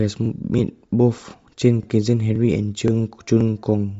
has Met Both Chen Kezhan Henri and Cheong Choong Kong